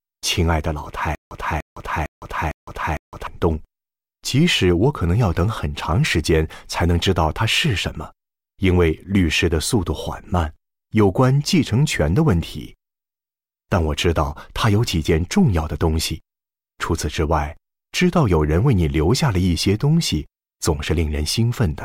亲爱的老太感动，即使我可能要等很长时间才能知道它是什么，因为律师的速度缓慢，有关继承权的问题。但我知道他有几件重要的东西。除此之外。知道有人为你留下了一些东西，总是令人兴奋的。